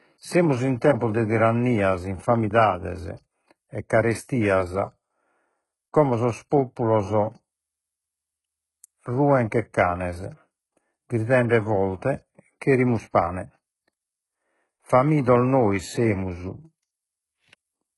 Semus in tempos de tirannias, infamidades e carestias, como sos populos ruen che canes gridende forte cherimus pane. Famidos nois semus